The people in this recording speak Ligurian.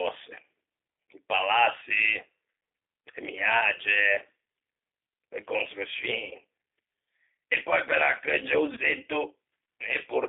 cöse, i palaçi, e miage, e construçioin, e pöi pe raccheugge o zetto e